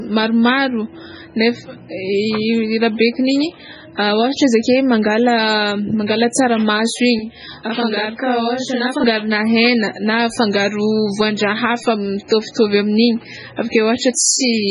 maromaro, nefa i rabekin'igny ah ôhatra izy ake, mangala mangala tsaramaso igny afangaro kahoatra na fangarona hena na afangaro voandraha hafa mitovitovy amign'igny aveke ôhatra tsy